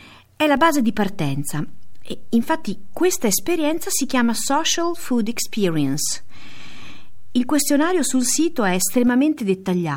è la base di partenza. E infatti questa esperienza si chiama Social Food Experience il questionario sul sito è estremamente dettagliato